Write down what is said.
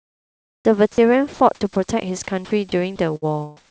the veteran fought to protect his country during the war